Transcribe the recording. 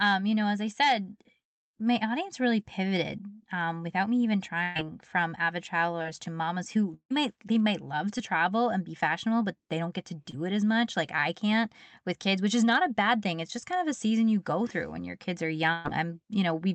Um, you know, as I said, my audience really pivoted um, without me even trying from avid travelers to mamas who might they might love to travel and be fashionable but they don't get to do it as much like i can't with kids which is not a bad thing it's just kind of a season you go through when your kids are young i'm you know we've